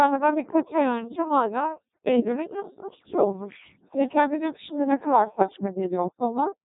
evlenmeden birkaç ay önce hala Behlül'ün yasını tutuyormuş. Peyker de diyor ki şimdi ne kadar saçma geliyor falan.